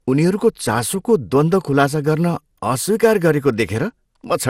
उनीहरूको चासोको द्वन्द्व खुलासा गर्न अस्वीकार गरेको देखेर म